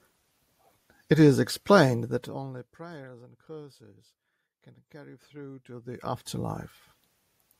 It is explained that only prayers and curses can carry through to the afterlife.